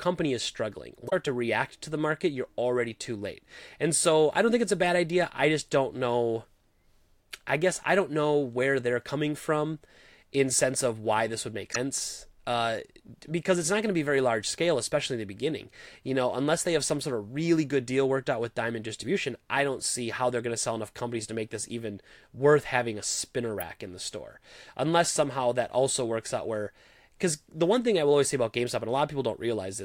company is struggling. start to react to the market, you're already too late. And so, I don't think it's a bad idea. I just don't know I guess I don't know where they're coming from in sense of why this would make sense uh, because it's not going to be very large scale, especially in the beginning. You know, unless they have some sort of really good deal worked out with Diamond Distribution, I don't see how they're going to sell enough companies to make this even worth having a spinner rack in the store. Unless somehow that also works out where, because the one thing I will always say about GameStop, and a lot of people don't realize